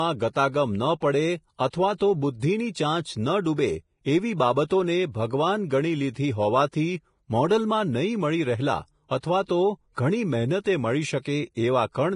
ગતાગમ ન પડે, અથવા તો બુદ્ધિની ચાંચ ન ડૂબે, એવી બાબતોને, ભગવાન ગણી લીધી હોવાથી, મોડલમાં નહીં મળી રહેલા અથવા તો, ઘણી મહેનતે મળી શકે, એવા કણને,